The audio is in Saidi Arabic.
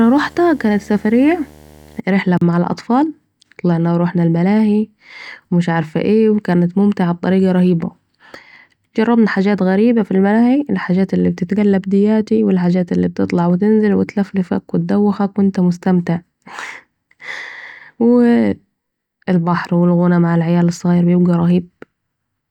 رحتها كانت سفريه رحله مع الأطفال و طلعنا ورحنا الملاهي و مش عارفه ايه وكانت ممتعه بطريقة رهيبه جربنا حجات غربيه في الملاهي ،الحجات الي بتتقلب دياتي و الحجات الي بتطلع و تنزل وتلفلفك وتدوخك وأنت مستمتع، و البحر و الغنا مع العيال الصغيرة بيبقي رهيب،